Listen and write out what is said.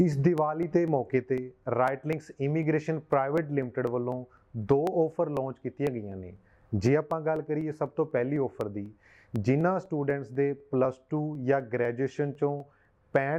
ਇਸ ਦੀਵਾਲੀ ਤੇ ਮੌਕੇ ਤੇ Right Links Immigration Private Limited ਵੱਲੋਂ ਦੋ ਆਫਰ ਲਾਂਚ ਕੀਤੀਆਂ ਗਈਆਂ ਨੇ ਜੇ ਆਪਾਂ ਗੱਲ ਕਰੀਏ ਸਭ ਤੋਂ ਪਹਿਲੀ ਆਫਰ ਦੀ ਜਿਨ੍ਹਾਂ ਸਟੂਡੈਂਟਸ ਦੇ ਪਲੱਸ 2 ਜਾਂ ਗ੍ਰੈਜੂਏਸ਼ਨ ਚੋਂ